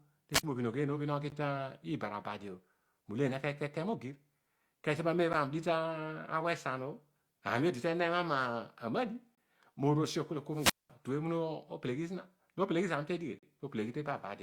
nobhinogh eena oghi tibara badi o melo eena eki eke mogir kezobho amem obho ami nogh tawe eten o ami odi to non ema mamadi nooru okol okol no peleghi zina tepa ara abedio